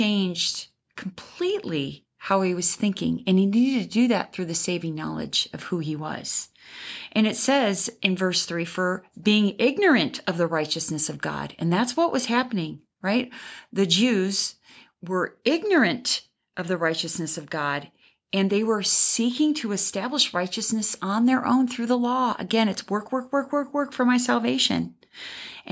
Changed completely how he was thinking. And he needed to do that through the saving knowledge of who he was. And it says in verse three, for being ignorant of the righteousness of God. And that's what was happening, right? The Jews were ignorant of the righteousness of God and they were seeking to establish righteousness on their own through the law. Again, it's work, work, work, work, work for my salvation.